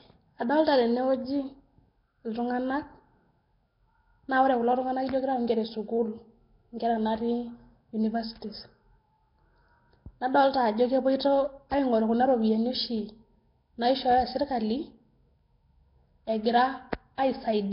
Adolita teene wueji iltung'anak naa oore kulo tung'anak iijo keitau inkera e sukuul, inkera natii universities nadolita aajo kepoito aing'oru kuuna ropiyiani ooshi naishooyo serkali agira aisaidia